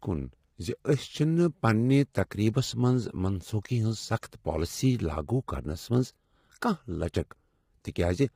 کن ز أسۍ چھنہٕ پننہ تقریبس منٛز منسوخی ہنٛز سخٕت پالیسی لاگو کرنس منٛز کانٛہہ لچک، تکیازِ